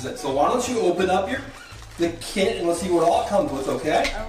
is it. So why don't you open up your the kit and let's see what all comes with, okay?